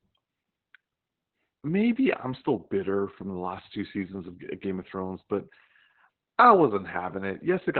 maybe I'm still bitter from the last two seasons of uh, Game of Thrones, but I wasn't having it. Yes, it